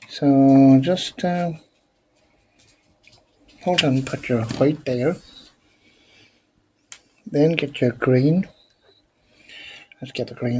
so just uh, hold on put your white there then get your green let's get the green